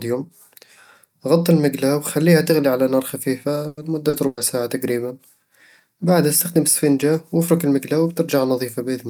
غطي المقلاة وخليها تغلي على نار خفيفة لمدة ربع ساعة تقريبًا بعدها استخدم إسفنجة وفرك المقلاة وبترجع نظيفة بإذن